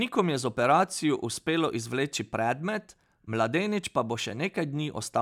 Zdravnikom je z operacijo uspelo izvleči predmet, mladenič pa bo še nekaj dni ostal